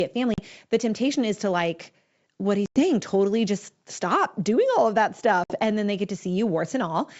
family, the temptation is to like, what he's saying, totally just stop doing all of that stuff. And then they get to see you, warts and all.